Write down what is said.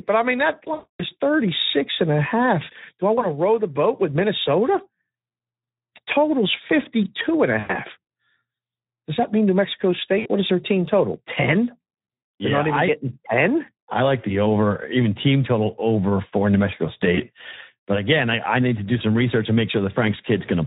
But I mean, that is 36 and a half. Do I to row the boat with Minnesota? The total's 52 and a half. Does that mean New Mexico State? What is their team total? 10? They're yeah, not even I, getting 10? I like the over, even team total over for New Mexico State. But again, I, I need to do some research and make sure the Frank's kid's going to